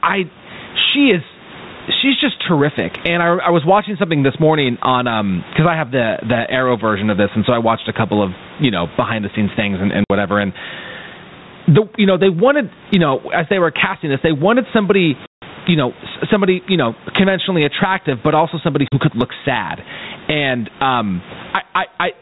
I she is she's just terrific. And I, I was watching something this morning on um because I have the the Arrow version of this, and so I watched a couple of you know behind the scenes things and, and whatever. And the you know they wanted you know as they were casting this, they wanted somebody you know somebody you know conventionally attractive, but also somebody who could look sad. And um I, I,